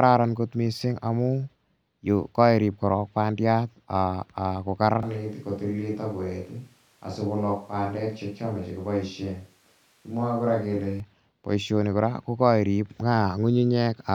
kararan missing' amu yu ko kairip korok pandiat i, ko kararanit i, ko tililit ak koet asikolak pandek che kiame che kipoishe. Kimwae kole poishoni kora ko kairip ng'ung'unyek